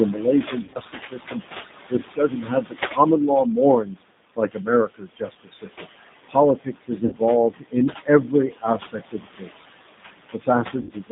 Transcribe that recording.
the Malaysian justice system, which doesn't have the common law moorings like America's justice system. Politics is involved in every aspect of the case. Assassins is